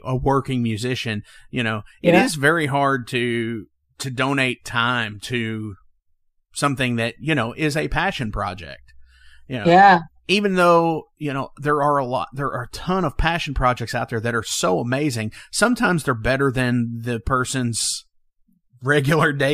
a working musician, you know, it is yeah. very hard to to donate time to something that, you know, is a passion project. You know, yeah. Even though, you know, there are a lot there are a ton of passion projects out there that are so amazing. Sometimes they're better than the person's regular day